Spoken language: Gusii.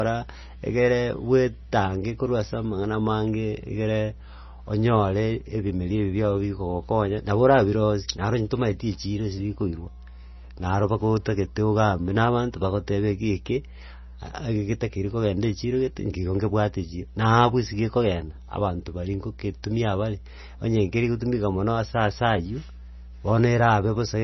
egere bwetange korwa ase amang'ana mange egere onyore ebimeri ebi biago bigogokonya, nabo orabirosie naro onye ntomaeti echiro ase bikoirwa, naro baka otagete ogambe na abanto bagotebi iga eke, agi getakeire kogenda echiro gete ngigo ngebwate echiro. Na abwo ase gekogenda, abanto baria ngoketumia bare, onye nkeri gotumika mono asa asa aywo, bono erabe bosa